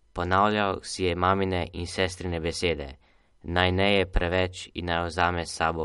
Ponavljal si je mamine in sestrine besede, naj ne je preveč in naj vzame s sabo